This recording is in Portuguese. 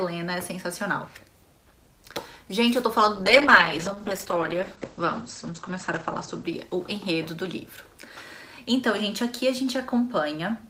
Helena é sensacional. Gente, eu tô falando demais. Vamos pra história? Vamos. Vamos começar a falar sobre o enredo do livro. Então, gente, aqui a gente acompanha